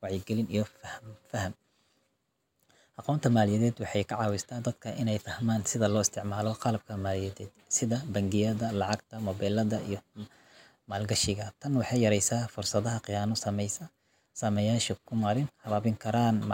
Wacyigelin iyo Faham: Aqoonta maaliyadeed waxay ka caawisaa dadka inay fahmaan sida loo isticmaalo qalabka maaliyadeed, sida bangiyada, lacagta mobilada, iyo maalgashiga. Tani waxay yareysaa fursadaha khiyaano sameeyayaashu ku marin habaabi karaan